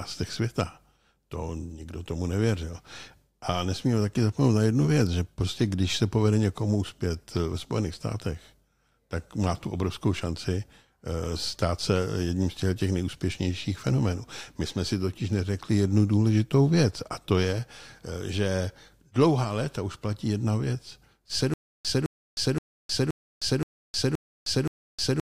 částech světa. To nikdo tomu nevěřil. A nesmíme taky zapomenout na jednu věc, že prostě když se povede někomu uspět eh, ve Spojených státech, tak má tu obrovskou šanci, Eh, stát se jedním z těch nejúspěšnějších fenoménů. My jsme si totiž neřekli jednu důležitou věc a to je, eh, že dlouhá léta už platí jedna věc.